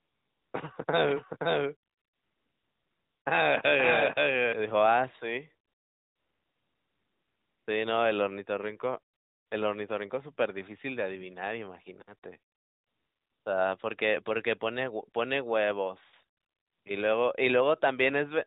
animales. Y dijo, ah, sí. Sí, no, el ornitorrinco, el ornitorrinco es súper difícil de adivinar, imagínate. O sea, porque, porque pone, hue- pone huevos. Y luego, y luego también es, ve-